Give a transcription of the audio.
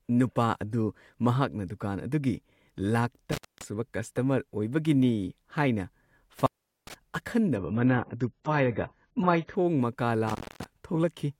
ꯅꯨꯄꯥ ꯑꯗꯨ ꯃꯍꯥꯛꯅ ꯗꯨꯀꯥꯟ ꯑꯗꯨꯒꯤ ꯂꯥꯈ ꯁꯨꯕ ꯀꯁꯇꯃꯔ ꯑꯣꯏꯕꯒꯤꯅꯤ ꯍꯥꯏꯅ ꯑꯈꯟꯅꯕ ꯃꯅꯥ ꯑꯗꯨ ꯄꯥꯏꯔꯒ ꯃꯥꯏꯊꯣꯡ ꯃꯀꯥ ꯊꯣꯛꯂꯛꯈꯤ ꯫